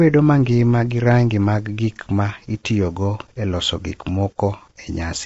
bedo mangima gi rangi mag gik ma itiyogo e loso gik moko e nyasi,